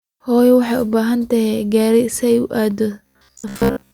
Hooyo waxay u baahan tahay Karai si ay ugu qaado safar.